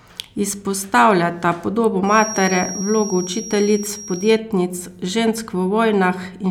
Izpostavljata podobo matere, vlogo učiteljic, podjetnic, žensk v vojnah